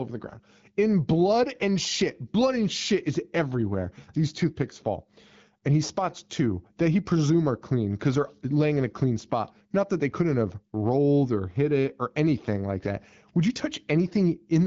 over the ground. In blood and shit. Blood and shit is everywhere. These toothpicks fall. And he spots two that he presume are clean because they're laying in a clean spot. Not that they couldn't have rolled or hit it or anything like that. Would you touch anything in